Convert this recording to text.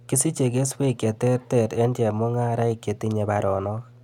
Kisiche keswek cheterter en chemungaraik chetinye baronok